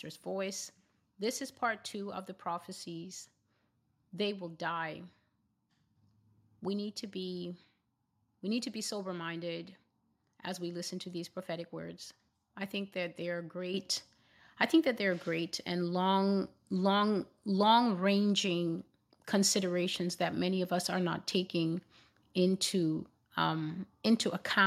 Voice. This is part two of the prophecies. They will die. We need to be we need to be sober minded as we listen to these prophetic words. I think that they are great. I think that they are great and long, long, long ranging considerations that many of us are not taking into um, into